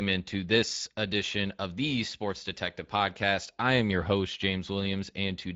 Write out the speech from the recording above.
into this edition of the Sports Detective Podcast. I am your host, James Williams, and